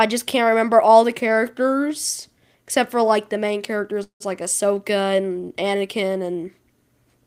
I just can't remember all the characters except for like the main characters like Ahsoka and Anakin and